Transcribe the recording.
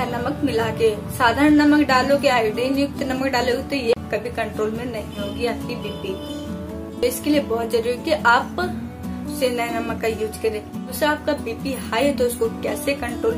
नमक मिला के साधारण नमक डालोगे आयोडीन युक्त नमक डालोगे तो ये कभी कंट्रोल में नहीं होगी आपकी बीपी तो इसके लिए बहुत जरूरी है कि आप सेंधा नमक का यूज करें दूसरा आपका बीपी हाई है तो उसको कैसे कंट्रोल